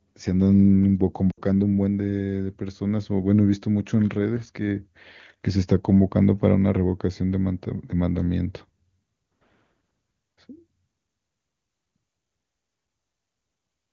se andan bo- convocando un buen de, de personas, o bueno, he visto mucho en redes que, que se está convocando para una revocación de, manta- de mandamiento.